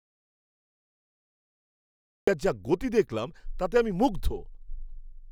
যা গতি দেখলাম তাতে আমি মুগ্ধ!